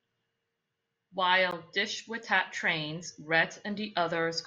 While Deshwitat trains, Rett and the others